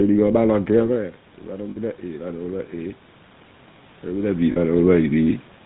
odigh obal obhe keer ibha ana umiin a‘a’ pana ologhom oghol